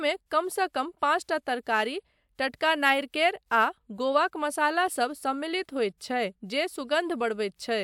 कमसँ कम पाँचटा तरकारी, टटका नारिकेर आ गोवाक मसालासब सम्मिलित होइत छै जे सुगन्ध बढ़बैत छै।